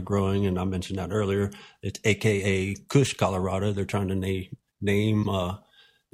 growing, and I mentioned that earlier. It's AKA Kush, Colorado. They're trying to name name uh,